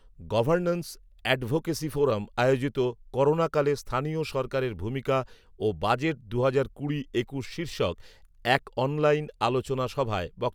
‘governance advocacy forum’ আয়োজিত ‘করোনাকালে স্থানীয় সরকারের ভূমিকা ও বাজেট দুহাজার কুড়ি একুশ’ শীর্ষক এক অনলাইন আলোচনা সভায়